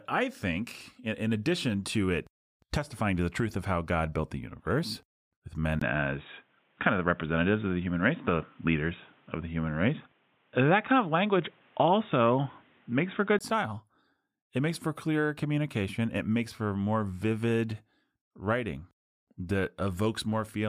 I think, in, addition to it testifying to the truth of how God built the universe, with men as kind of the representatives of the human race, the leaders of the human race, that kind of language also makes for good style. It makes for clearer communication. It makes for more vivid writing that evokes more